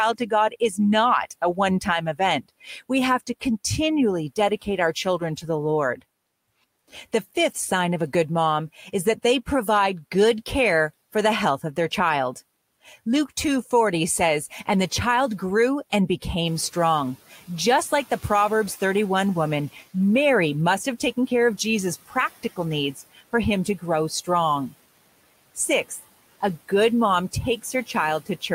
to God is not a one time event. We have to continually dedicate our children to the Lord. The fifth sign of a good mom is that they provide good care for the health of their child. Luke 2:40 says, "And the child grew and became strong." Just like the Proverbs 31 woman, Mary must have taken care of Jesus' practical needs for him to grow strong. Sixth, a good mom takes her child to church.